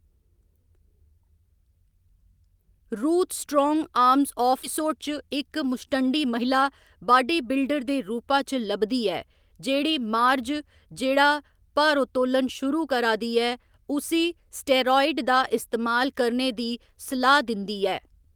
Ruth strong arms of episode च इक मुस्टंडी महिला बाड्डी बिल्डर दे रूपा च लभदी ऐ, जेह्‌‌ड़ी मार्ज जेह्‌‌ड़ा भारोत्तोलन शुरू करा दी ऐ उसी स्टेरायड दा इस्तेमाल करने दी सलाह्‌‌ दिंदी ऐ।